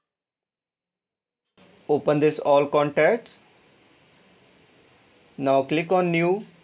Open this all contacts. Now click on new.